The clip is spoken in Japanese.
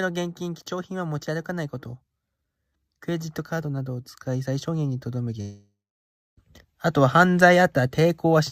の現金、貴重品は持ち歩かないこと。クレジットカードなどを使い、最小限にとどめ現あとは犯罪あったら抵抗はし